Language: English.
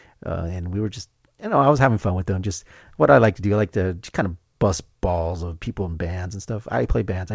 uh, and we were just you know I was having fun with them. Just what I like to do, I like to just kind of bust balls of people in bands and stuff. I play bands, I